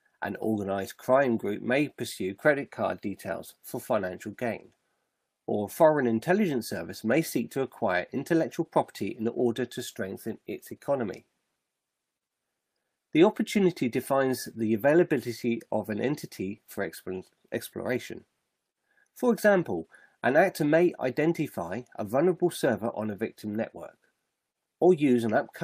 An organised crime group may pursue credit card details for financial gain, or a foreign intelligence service may seek to acquire intellectual property in order to strengthen its economy. The opportunity defines the availability of an entity for exploration. For example, an actor may identify a vulnerable server on a victim network or use an upcoming